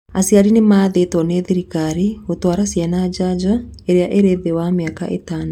Aciari nĩ maathĩtwo nĩ thirikari gutwara ciana janjo iria ĩrĩ thĩ wa mĩaka ĩtano